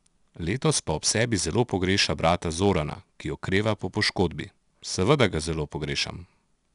Letos pa ob sebi zelo pogreša brata Zorana, ki okreva po poškodbi: "Seveda ga zelo pogrešam.